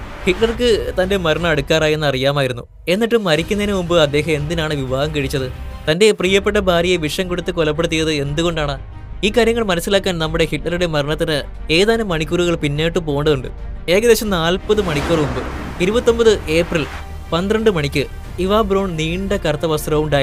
ഹിറ്റ്ലർക്ക് തന്റെ മരണം എന്ന് അറിയാമായിരുന്നു എന്നിട്ടും മരിക്കുന്നതിന് മുമ്പ് അദ്ദേഹം എന്തിനാണ് വിവാഹം കഴിച്ചത് തൻ്റെ പ്രിയപ്പെട്ട ഭാര്യയെ വിഷം കൊടുത്ത് കൊലപ്പെടുത്തിയത് എന്തുകൊണ്ടാണ് ഈ കാര്യങ്ങൾ മനസ്സിലാക്കാൻ നമ്മുടെ ഹിറ്റ്ലറുടെ മരണത്തിന് ഏതാനും മണിക്കൂറുകൾ പിന്നോട്ട് പോകേണ്ടതുണ്ട് ഏകദേശം നാൽപ്പത് മണിക്കൂർ മുമ്പ് ഇരുപത്തൊമ്പത് ഏപ്രിൽ പന്ത്രണ്ട് മണിക്ക് ഇവാ ബ്രൗൺ നീണ്ട കറുത്ത വസ്ത്രവും